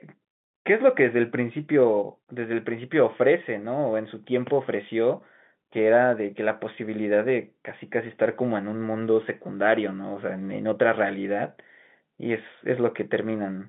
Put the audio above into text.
qué es lo que desde el principio, desde el principio ofrece, ¿no? O en su tiempo ofreció, que era de que la posibilidad de casi casi estar como en un mundo secundario, ¿no? O sea, en en otra realidad Y es, es lo que terminan